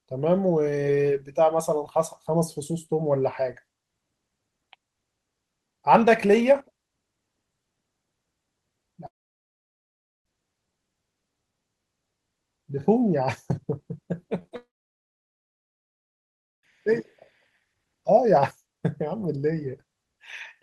تمام وبتاع مثلا خس- خمس فصوص ثوم ولا حاجة عندك ليا دهون يا عم ليا. اه يا عم يا عم اللية